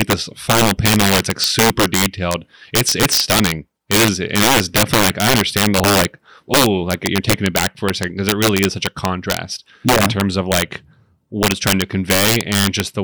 get this final panel where it's like super detailed. It's, it's stunning. It is, and it is definitely like I understand the whole like oh like you're taking it back for a second because it really is such a contrast. Yeah. In terms of like what it's trying to convey and just the